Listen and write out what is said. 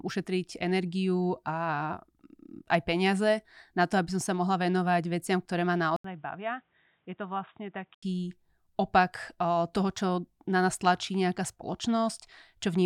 ušetriť energiu a aj peniaze na to, aby som sa mohla venovať veciam, ktoré ma naozaj bavia. Je to vlastne taký opak eh, toho, čo na nás tlačí nejaká spoločnosť, čo